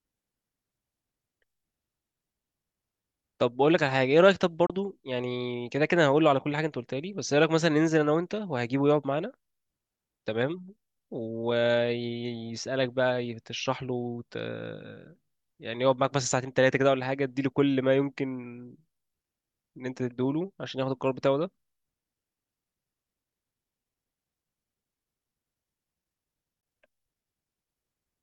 طب بقول لك على حاجه ايه رايك طب برضو يعني كده كده هقول له على كل حاجه انت قلتها لي بس ايه رايك مثلا ننزل انا وانت وهجيبه يقعد معانا تمام ويسألك بقى تشرح له ت... يعني يقعد معاك بس ساعتين تلاتة كده ولا حاجة تديله كل ما يمكن إن أنت تديله عشان ياخد القرار بتاعه ده